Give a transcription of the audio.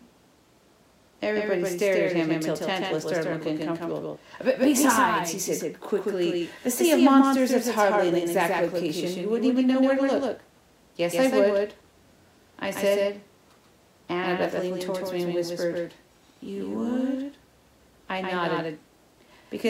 Everybody stared at him until Tantalus started looking uncomfortable. But besides, he said quickly, the Sea of Monsters, it's hardly an exact location. You wouldn't even know where to look. Yes, I would, I said. Annabeth leaned towards me and whispered, You would? I nodded,